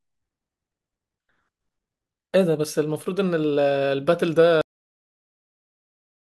ايه ده بس المفروض ان ال- الباتل ده